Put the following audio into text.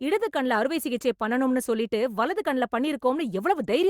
இடது கண்ல அறுவை சிகிச்சை பண்ணனும்னு சொல்லிட்டு வலது கண்ல பண்ணியிருக்கோம்னு எவ்வளவு தைரியமா